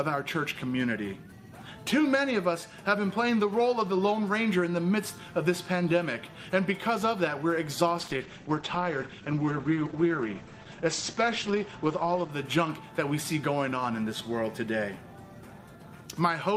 of our church community. Too many of us have been playing the role of the Lone Ranger in the midst of this pandemic, and because of that, we're exhausted, we're tired, and we're weary especially with all of the junk that we see going on in this world today. My hope